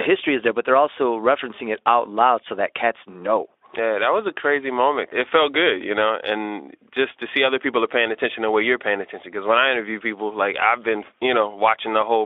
history is there, but they're also referencing it out loud so that cats know. Yeah, that was a crazy moment. It felt good, you know, and just to see other people are paying attention the way you're paying attention. Because when I interview people, like I've been, you know, watching the whole